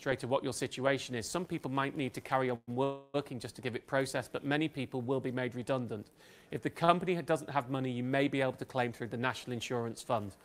what your situation is. Some people might need to carry on working just to give it process, but many people will be made redundant. If the company doesn't have money, you may be able to claim through the National Insurance Fund.